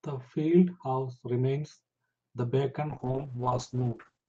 The Fields house remains; the Bacon home was moved.